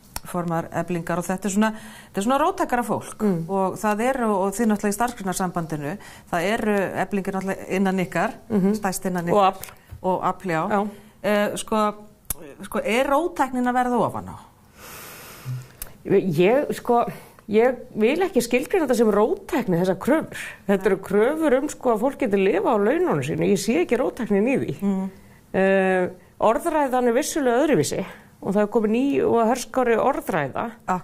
formar eblingar og þetta er svona, þetta er svona róttakara fólk mm. og það eru, og þið náttúrulega í starfskriðnarsambandinu, það eru eblingir náttúrulega innan ykkar, mm -hmm. stæst innan ykkar. Og afl. Og afl, já. já. Uh, sko, sko, er róttaknin að verða ofan á? Ég, sko... Ég vil ekki skilgjörna þetta sem rótækni þessa kröfur. Þetta eru kröfur um sko að fólk getur lifa á launónu sínu. Ég sé ekki rótæknin í því. Mm. Uh, orðræðan er vissulega öðruvísi og það er komið ný og hörskári orðræða.